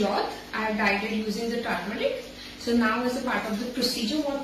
cloth. I have dyed it using the turmeric. So now as a part of the procedure what